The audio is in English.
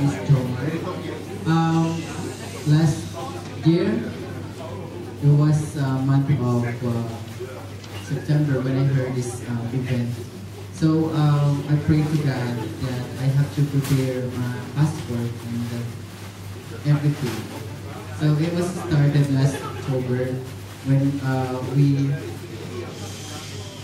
is Jomar. Um, last year, it was a uh, month of uh, September when I heard this uh, event. So um, I prayed to God that I have to prepare my passport and uh, everything. So it was started last October when uh, we